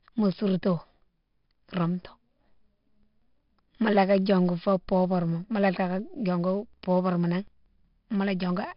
mo sourto roumtou, mola ka diongou pobarma, mola ka diongou pobarma nan, mola diongou